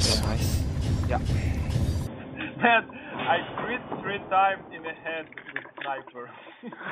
nice. Yeah hit three times in the head with sniper.